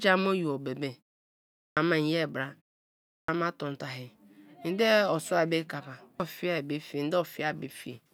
jaama oyia bebe arama inya bra ama bon bori a endo osuari be koppa be o fira be fie endo ofira abe fie